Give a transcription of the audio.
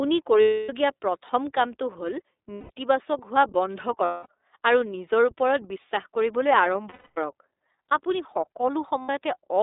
কৰিবলগীয়া প্ৰথম কামটো হ'ল নেতিবাচক হোৱা বন্ধ কৰক আৰু নিজৰ ওপৰত বিশ্বাস কৰিবলৈ আৰম্ভ কৰক। আপুনি সকলো সময়তে